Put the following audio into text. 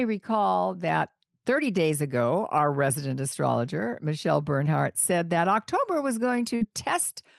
recall that 30 days ago, our resident astrologer, Michelle Bernhardt, said that October was going to test